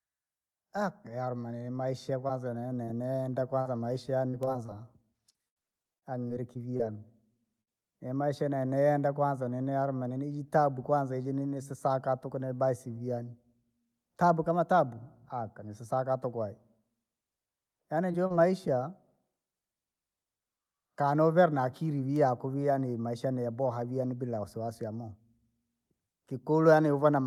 yarame ni maisha kwanza ni- ne- ne- neenda kwanza maisha yaani kwanza, yaani nilikiviani, ye maisha yeni niyenda kwanza nene arume nene vitabu kwanza iji nini sisaka tuku ni basi jiani, tabu kama tabu aka nisisaka tuku aye. Yaani juu maisha, kanuvera na akiri viako via ni maisha niyaboha via ni bila wasiwasi yama, kikulu yaani uve na